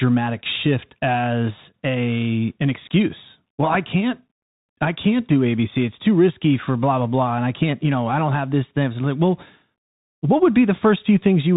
dramatic shift as a an excuse. Well, I can't I can't do ABC. It's too risky for blah blah blah and I can't, you know, I don't have this thing. Like, well, what would be the first few things you